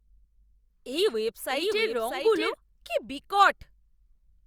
এই ওয়েবসাইটের রঙগুলো কি বিকট!